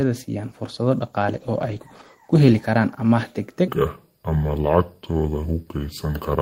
siiyaan fursado dhaqaale oo ay ku heli karaan amaah degdeg ah ama ay lacagtooda ku kaydsan